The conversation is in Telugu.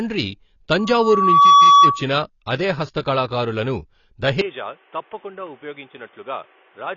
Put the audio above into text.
తండ్రి తంజావూర్ నుంచి తీసుకొచ్చిన అదే హస్త కళాకారులను దహేజా తప్పకుండా ఉపయోగించినట్లుగా